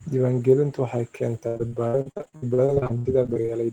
Diiwaangelintu waxay keentaa badbaadada hantida beeralayda.